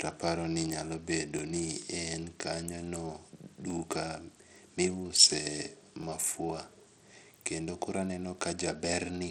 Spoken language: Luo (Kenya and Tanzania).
to aparo ni nyalo bedo ni en kanyo no kamiuse mafua kendo koro aneno ka jaberni